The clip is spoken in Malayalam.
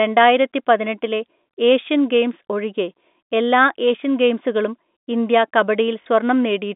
രണ്ടായിരത്തിപതിനെട്ടിലെ ഏഷ്യൻ ഗെയിംസ് ഒഴികെ, എല്ലാ ഏഷ്യൻ ഗെയിംസുകളിലും ഇന്ത്യ കബഡിയില്‍ സ്വർണം നേടിയിട്ടുണ്ട്.